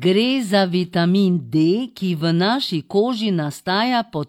Gre za vitamin D, ki v naši koži nastaja pod